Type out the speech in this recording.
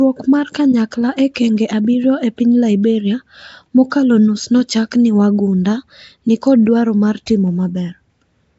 mar kanyakla e okenge abiriyo epiny Liberia ,mokalo nus nochak ni wagunda ni kod dwaro mar timo maber.